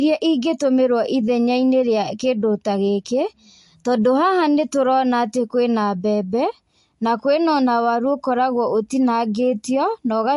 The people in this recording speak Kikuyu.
iria ingĩtumĩrwo ithenyainĩ rĩa kindũ ta gĩkĩ, tondũ haha nĩtũrona atĩ kwĩna mbembe, na kwĩna ona waru ũkoragwo ũtinagĩtio, na